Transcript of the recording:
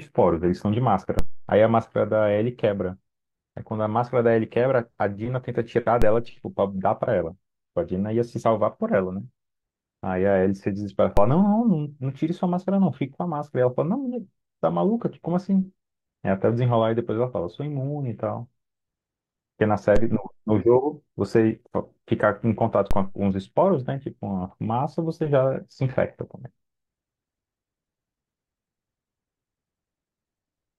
esporos, eles são de máscara. Aí a máscara da Ellie quebra. Aí quando a máscara da Ellie quebra, a Dina tenta tirar dela, tipo, pra dar pra ela. A Dina ia se salvar por ela, né? Aí a Ellie se desespera e fala, não, não, não, não tire sua máscara não, fique com a máscara. E ela fala, não, né, tá maluca? Como assim? É até o desenrolar e depois ela fala, sou imune e tal. Porque na série, no, no jogo, você ficar em contato com alguns esporos, né? Tipo uma massa, você já se infecta também.